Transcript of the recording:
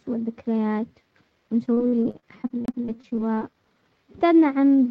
والذكريات ونسوي حفلة شواء، ابتعادنا عن